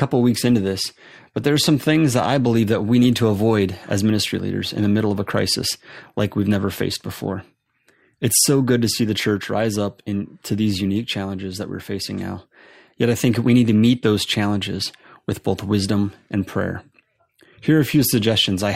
couple weeks into this, but there are some things that I believe that we need to avoid as ministry leaders in the middle of a crisis like we've never faced before. It's so good to see the church rise up into these unique challenges that we're facing now. Yet I think we need to meet those challenges with both wisdom and prayer. Here are a few suggestions I